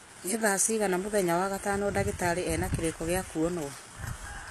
nĩ thaa cigana mũthenya wa gatano ndagĩtarĩ ena kĩrĩko gĩa kũonwo